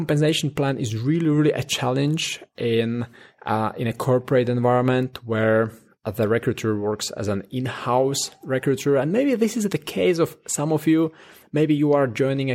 compensation plan is really, really a challenge in uh, in a corporate environment where the recruiter works as an in-house recruiter and maybe this is the case of some of you maybe you are joining a